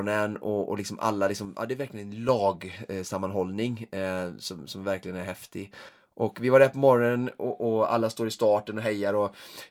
morgonen och, och liksom alla liksom, ja det är verkligen en lagsammanhållning eh, som, som verkligen är häftig. Och vi var där på morgonen och, och, alla står i starten och hejar och